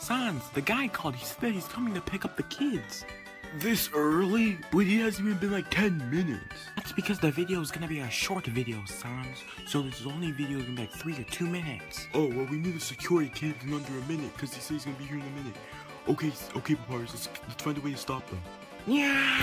Sans, the guy called. He said he's coming to pick up the kids. This early? But he hasn't even been like 10 minutes. That's because the video is gonna be a short video, Sans. So this is only video is gonna be like 3 to 2 minutes. Oh, well, we need to security the kids in under a minute because he said he's gonna be here in a minute. Okay, okay, Papyrus, let's, let's find a way to stop them. Yeah!